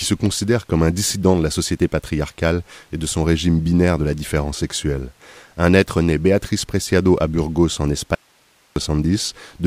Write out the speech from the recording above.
se considère comme un dissident de la société patriarcale et de son régime binaire de la différence sexuelle. Un être né Béatrice Preciado à Burgos en Espagne 1970,